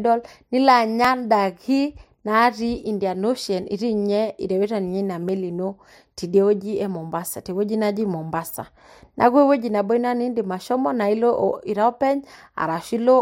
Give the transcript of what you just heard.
idol. Nilo anya indaiki natii indian ocean itii ninye, irewita ninye ina meli ino teine weji e Mombasa tewueji neji Mombasa. Naaku ewueji nabo ina niindim ashomo, naa ilo ira openy arashu ilo